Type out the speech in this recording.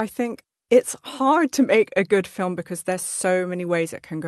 I think it's hard to make a good film because there's so many ways it can go